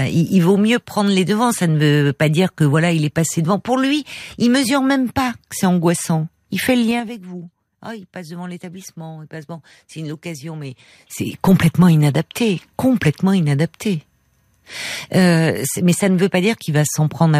Il, vaut mieux prendre les devants. Ça ne veut pas dire que voilà, il est passé devant. Pour lui, il mesure même pas que c'est angoissant. Il fait le lien avec vous. Ah, il passe devant l'établissement. Il passe bon. C'est une occasion, mais c'est complètement inadapté. Complètement inadapté. Euh, mais ça ne veut pas dire qu'il va s'en prendre à